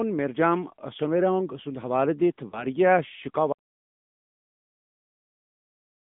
میرجام سنویروانگ سُنٛد حوالہ دِتتھ واریاہ شکاور